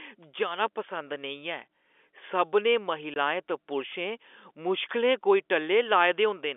जाना पसंद नेईं ऐ। सभनें महिलाएं ते पुरशें मुश्कलें कोई टल्ले लाए दे होंदे